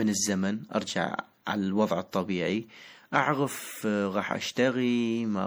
من الزمن ، ارجع عالوضع الطبيعي ، اعغف غاح اشتغي ما